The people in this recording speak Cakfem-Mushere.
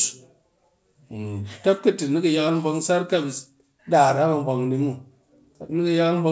tap ka ti ni kayal vwang sar ka mwase, dar dang ka vwang muw, kat ni kɨ yakal vwang